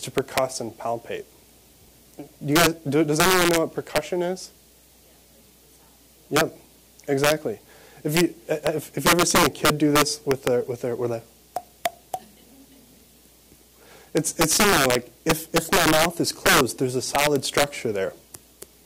to percuss and palpate. you guys, do, does anyone know what percussion is? Yep, exactly. If you if, if you ever seen a kid do this with their with their with a it's, it's similar, like if, if my mouth is closed, there's a solid structure there.